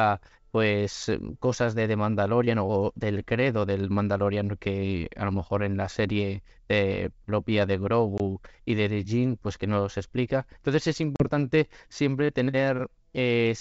pues em, cosas de The Mandalorian o del credo del Mandalorian que a lo mejor en la serie de eh, propia de Grogu y de Jin pues que no se explica. Entonces es importante siempre tener eh,